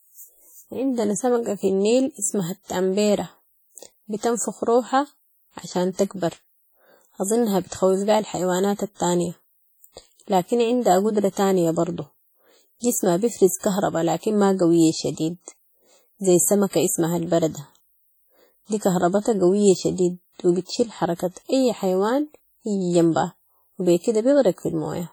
عندنا سمكة في النيل اسمها التامبيرة، بتنفخ روحها عشان تكبر، اظنها بتخوف بيها الحيوانات التانية، لكن عندها قدرة تانية برضو، جسمها بفرز كهرباء لكن م قوية شديد، زي سمكة اسمها البردة، دي كهربتها قوية شديد و بتشل حركة اي حيوان يجي جنبها و بي كدا بغرق في الموية.